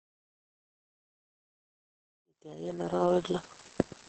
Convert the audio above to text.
Ngeistoegei social media eng arawek lo.